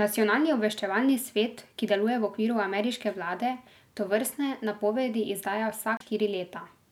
Nacionalni obveščevalni svet, ki deluje v okviru ameriške vlade, tovrstne napovedi izdaja vsaka štiri leta.